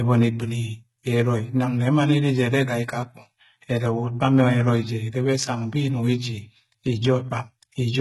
ẹbọni egbɉni ẹrọi nang ne mann ere egai jẹ kakọng, ẹrẹ ẹwa ukpama ẹrọi ẹwa ẹsanv be, ẹnọng eji. Eji ọkpam, eji